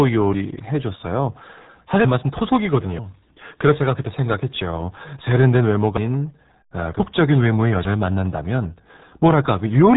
요리 해줬어요. 사실 입맛은 토속이거든요. 그래서 제가 그때 생각했죠. 세련된 외모가 아닌 아, 그 토속적인 외모의 여자를 만난다면 뭐랄까 그 요리